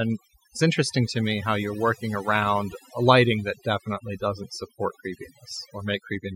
And it's interesting to me how you're working around a lighting that definitely doesn't support creepiness or make creepiness